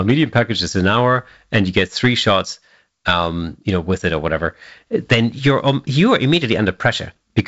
medium package is an hour and you get three shots um, you know with it or whatever then you're um, you are immediately under pressure